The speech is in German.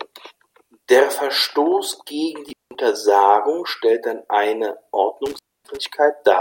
Der Verstoß gegen diese Untersagung stellt dann eine Ordnungswidrigkeit dar.